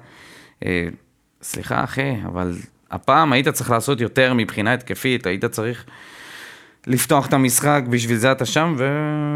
אה, סליחה אחי, אבל הפעם היית צריך לעשות יותר מבחינה התקפית, היית צריך לפתוח את המשחק, בשביל זה אתה שם, ו...